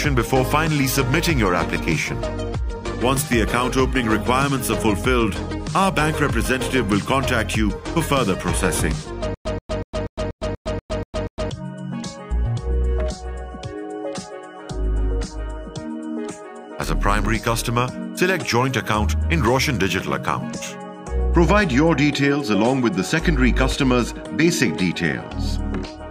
before finally submitting your application. Once the account opening requirements are fulfilled, our bank representative will contact you for further processing. As a primary customer, select joint account in Roshan Digital account. Provide your details along with the secondary customer's basic details.